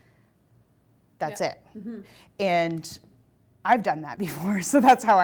that's yeah. it mm-hmm. and i've done that before so that's how i